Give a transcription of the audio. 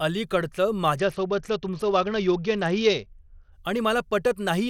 अलीकडचं माझ्यासोबतच तुमचं वागणं योग्य नाहीये आणि मला पटत नाहीये